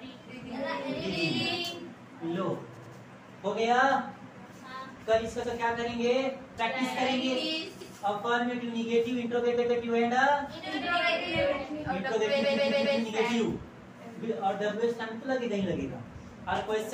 लो हो गया कल इसका क्या करेंगे प्रैक्टिस करेंगे affirmative negative interrogative and interrogative negative और डब्ल्यू एस टाइम तो लगेगा ही लगेगा और क्वेश्चन